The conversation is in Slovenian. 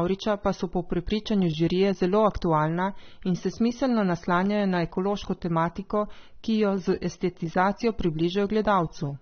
Mavriča pa so po prepričanju žirije zelo aktualna in se smiselno naslanjajo na ekološko tematiko, ki jo z estetizacijo približajo gledalcu.